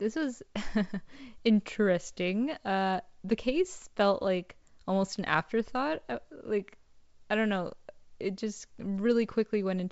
this was interesting. Uh, the case felt like almost an afterthought. Uh, like, I don't know. It just really quickly went into